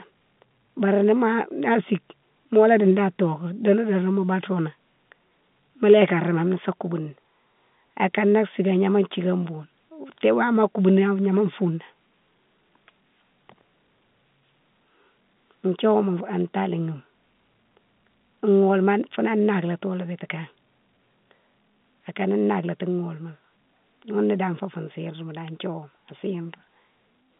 bari nima, na sike mola di atoké lé, dounou dounou mo bato nan mola yike a rémani asame koubou ni, akane na sike a gnama thiké boune, té wama koubouni a gnama foune nan. Thiouwouma an talima, gholma founan nalkato lé biti kama, a kane nalkati gholma lé founne dane fé fou chirama lé dane thiouwouma, an chiréne.